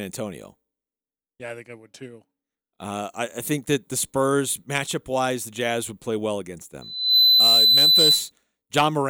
Antonio. Yeah, I think I would too. Uh, I, I think that the Spurs matchup wise, the Jazz would play well against them. Uh, Memphis, Ja